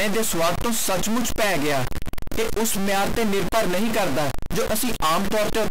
ਦੇ ਸਵਾਦ ਤੋਂ ਸੱਚਮੁੱਚ ਭੈ ਗਿਆ ਇਹ ਉਸ ਮਿਆਰ 'ਤੇ ਨਿਰਭਰ ਨਹੀਂ ਕਰਦਾ ਜੋ ਅਸੀਂ ਆਮ ਤੌਰ 'ਤੇ ਉੱਥੇ